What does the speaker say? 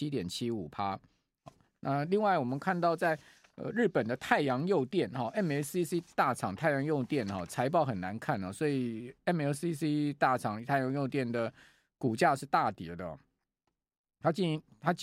七点七五帕。那另外我们看到在呃日本的太阳用电哈，MLCC 大厂太阳用电哈财报很难看哦，所以 MLCC 大厂太阳用电的股价是大跌的。哦。它今它